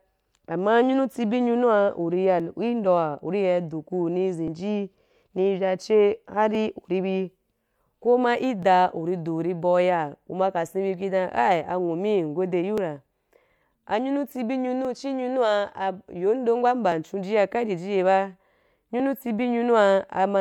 ama nyunu tsibi nyunua u ri ya i ndoa u ra du ku ni zen ji ni vya che hari i bi ko mai da u ri du u ri bauju ya u ma ka sen bi ku i dan ai anwu mi ngode yiu ra nayunu tsibi ngunu chi nyunua a ba ayondom wa mba chun jia kai i jiji ye ba nyunu tsibi nyunua a ma